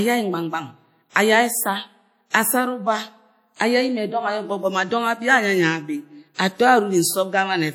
agvai mgbeing mg bang again esa. asara uba again mibh do̱ng ayo̱ gbogbon ma dong abi iye anyu abi ye anyu abi ato ye aruri nsọp ga mann